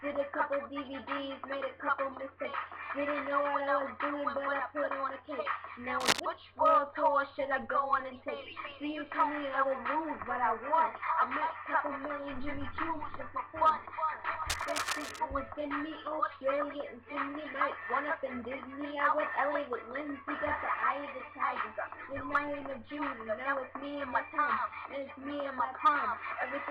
did a couple DVDs, made a couple mistakes. Didn't know what I was doing, but I put on a case. Now it's which world tour should I go on and take? See, you told me I would lose, but I won. I met a couple million Jimmy Choos just for fun. That thing was in me, Australia and Sydney night. One up in Disney, I went LA with Lindsay, got the eye of the town. It's my name of and Now it's me and my time. And it's me and my time. Everything